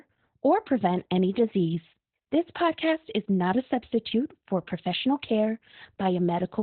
or prevent any disease. This podcast is not a substitute for professional care by a medical